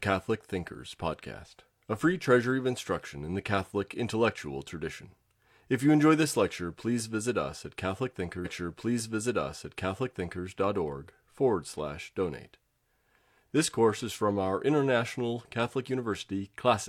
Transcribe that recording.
Catholic Thinkers Podcast, a free treasury of instruction in the Catholic intellectual tradition. If you enjoy this lecture, please visit us at catholicthinkers.org forward slash donate. This course is from our International Catholic University Classics